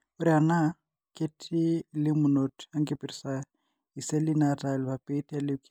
ore ena kiti limunoto na kipirta iseli naata ilpapit elukemia.